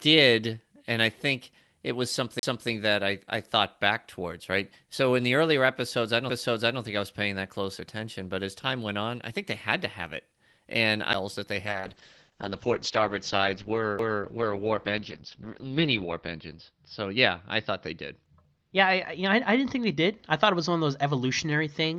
did, and I think it was something that I, I thought back towards, right? So in the earlier episodes, I don't think I was paying that close attention, but as time went on, I think they had to have it. And I nacelles that they had on the port and starboard sides were, were warp engines, mini warp engines. So yeah, I thought they did. Yeah, I, you know, I, I, didn't think they did. I thought it was one of those evolutionary things,